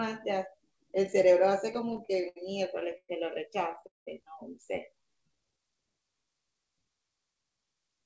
más ya, el cerebro hace como que miércoles que lo rechace, no sé.